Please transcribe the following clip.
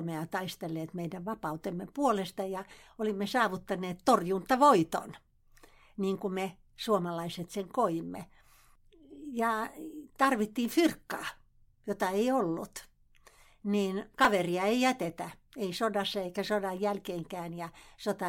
Suomea taistelleet meidän vapautemme puolesta ja olimme saavuttaneet torjuntavoiton, niin kuin me suomalaiset sen koimme. Ja tarvittiin fyrkkaa, jota ei ollut. Niin kaveria ei jätetä, ei sodassa eikä sodan jälkeenkään. Ja